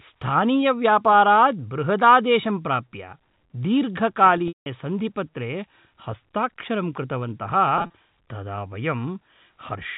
स्थानीयव्यापारात् बृहदादेशं प्राप्य दीर्घकालीने सन्धिपत्रे हस्ताक्षरं कृतवन्तः तदा वयं